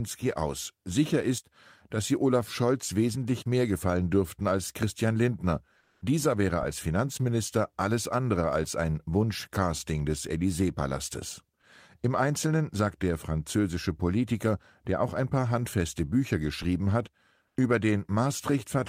Waschinski aus. Sicher ist, dass sie Olaf Scholz wesentlich mehr gefallen dürften als Christian Lindner. Dieser wäre als Finanzminister alles andere als ein Wunschcasting des Élysée-Palastes. Im Einzelnen sagt der französische Politiker, der auch ein paar handfeste Bücher geschrieben hat, über den Maastricht-Vertrag,